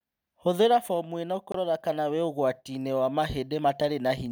Hũthĩra bomu ĩno kũrora kana wĩ ũgwati-inĩ wa mahĩndĩ matarĩ na